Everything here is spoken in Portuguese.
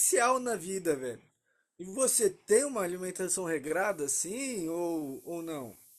na vida, velho. E você tem uma alimentação regrada assim ou, ou não?